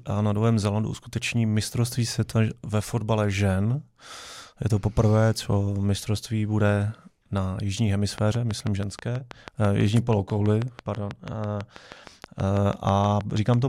a na Novém Zelandu uskuteční mistrovství světa ve fotbale žen. Je to poprvé, co mistrovství bude na jižní hemisféře, myslím ženské, jižní polokouli, pardon. A říkám to